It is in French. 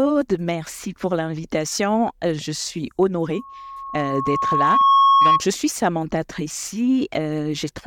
Aude, merci pour l'invitation. Euh, je suis honorée euh, d'être là. Donc, je suis Samantha Tracy, euh, j'ai